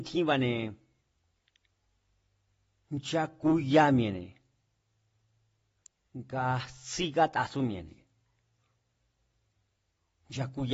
ni̱tjinba̱ne̱ nchakuya mi̱e̱ne̱ nga jtsí kata tsú mi̱e̱ne̱, nchakuya